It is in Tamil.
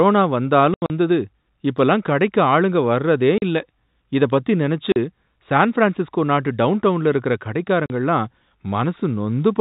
கொரோனா வந்தாலும் வந்தது இப்பலாம் கடைக்கு ஆளுங்க வர்றதே இல்ல, இத பத்தி நினைச்சு ஸான் ஃப்ரான்ஸிஸ்கோ நாட்டு டவுன்டௌன்ல இருக்கற கடைக்காரங்கல்லாம் மனசு நொந்து